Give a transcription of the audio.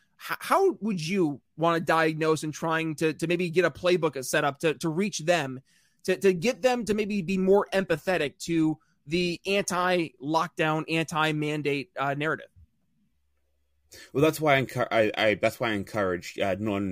how would you want to diagnose and trying to, to maybe get a playbook set up to, to reach them, to, to get them to maybe be more empathetic to the anti lockdown, anti mandate uh, narrative? Well, that's why I, I, I, that's why I encourage uh,